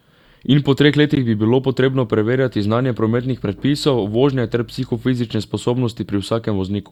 In po treh letih bi bilo potrebno preverjati znanje prometnih predpisov, vožnje ter psihofizične sposobnosti pri vsakem vozniku.